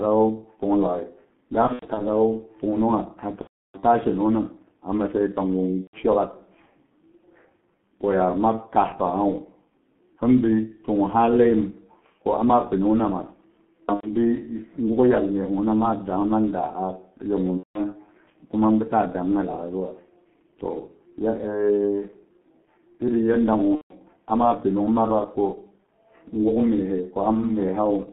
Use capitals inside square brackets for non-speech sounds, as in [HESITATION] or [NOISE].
kazawu punglaaghai ga bi kazawu pung nungha a kaah pang ta shenong nam a matsayi pang gu shok at ko ya mab kaah pang ha wu. hin bi kigu ha laiyim ku ama pinung nama abi guk yal meh gu na ma dang da a ye gu dang kuma bi taɓa danghai laaghai yu to [HESITATION] iri yanda gu ama pinung mabba ku gug mehhai.